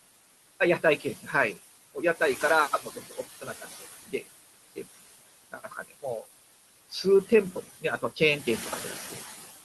あ屋台系ですね。はい。もう屋台からもうどんどん大きくなったみたいな感じで、てなんですかね、もう数店舗ですね。あ、そのチェーン店とかじゃなくて。